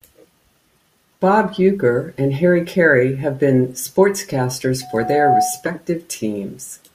Bob Uecker and Harry Caray have been sportscasters for their respective teams.